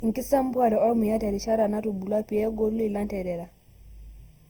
Enkisampuare ormuya terishata natubulua pi aagolu ilanterera.